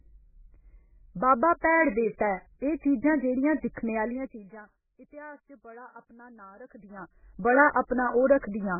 बाबा भैड़ देवता ऐ एह चीजां जेह्‌ड़ियां दिक्खने आह्‌लियां चीजां इतेहास च बड़ा अपना नांऽ रखदियां बड़ा अपना ओह् रखदियां